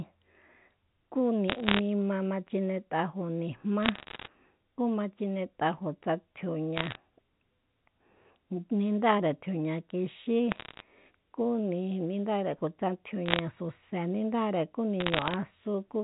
kú nima ma chinetꞌajo nijma kú ma chinetꞌajo tsa tjiuña nindáre tjiuña kixí kú nindáre kjutsa tjiuña suse nindáre kú niñu asu kú